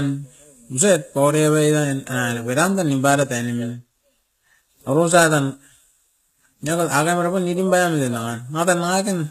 tan usaet pauari avaerain an anda vedain tan nimparaiet ainemin. Orosai tan niakot avae avera pan neutin vaiem ne makan, ion a tan maka tan